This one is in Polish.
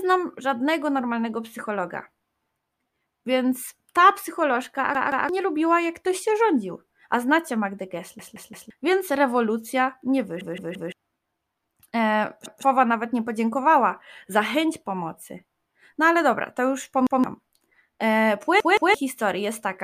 znam żadnego normalnego psychologa. Więc ta psycholożka akurat nie lubiła, jak ktoś się rządził. A znacie Magdę Gessler. Więc rewolucja nie wyszła. E, szefowa nawet nie podziękowała za chęć pomocy. No ale dobra, to już pomijam. E, puenta tej historii jest taka,